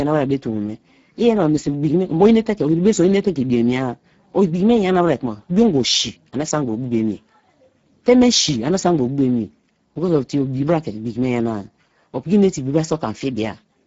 nyana wer be tombo mei i ere ba mieso, igbiki me mbo ori be so o nete ke i hiye miea, biogbon shei ani saki memgba o bu bio enii-e, teme shei ani sak nemgba o bu bio emie, because, tie o ibi bra ke igbiki me nyana-a, o piki ine ibi bra so ke an fi bia.